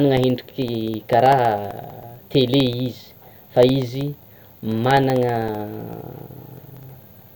manana hendriky karaha télé izy; fa izy manana